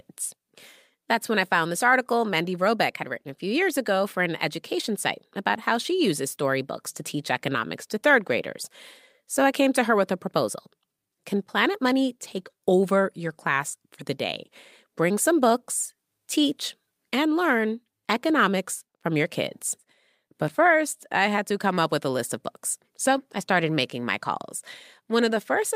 kids? That's when I found this article Mandy Robeck had written a few years ago for an education site about how she uses storybooks to teach economics to third graders. So I came to her with a proposal. Can Planet Money take over your class for the day? Bring some books, teach, and learn economics from your kids. But first, I had to come up with a list of books. So I started making my calls. One of the first